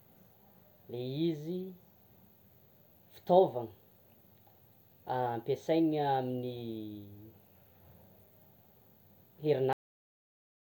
izy fitaovana ampiasaina amin'ny herinaratra,